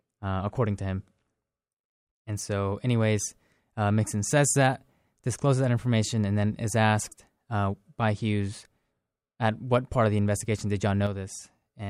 Uh, according to him. And so, anyways, uh, Mixon says that, discloses that information, and then is asked uh, by Hughes, at what part of the investigation did John know this?